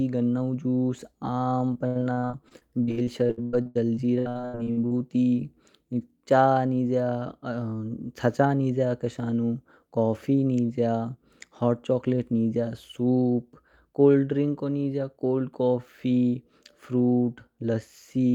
गन्ना ऊ जूस, आम पन्ना, बेल शरबत, जलजीरा, निम्बू, चा नहींज्या। चक चा निज्या किशनु, कॉफी निज्या, हॉट चॉकलेट निज्या, सूप, कोल्ड ड्रिंक ओ निज्या कोल्ड कॉफी। फ्रूट, लस्सी,